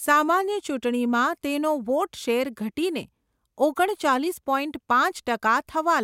સામાન્ય ચૂંટણીમાં તેનો વોટ શેર ઘટીને ઓગણચાલીસ પોઇન્ટ પાંચ ટકા થવા